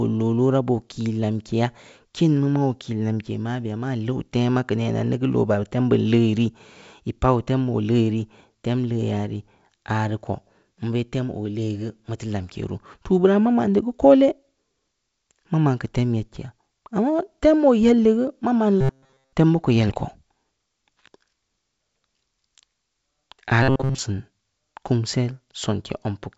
looloora, boo kii lamkeya, ken mu mah oo kii lamke mabeya, maa leuw tema, keu nenah negeul oo, baah tem beun leui rii, ii pau tem oo leui rii, temleuya rii, aah rii koh, nbeh tem oo leui geu, mu teu lamke ruu, tuu beu raa ma man di geu kole, ma man keu tem nyedkeya, amma tem oo yel yi geu, ma man laa? Tem mu ko yel ko, aah rii kum siin kumsel somke zong